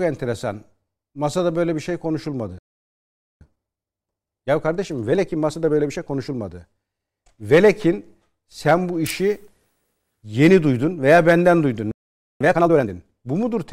enteresan. Masada böyle bir şey konuşulmadı. Ya kardeşim Velek'in masada böyle bir şey konuşulmadı. Velek'in sen bu işi yeni duydun veya benden duydun veya kanalda öğrendin. Bu mudur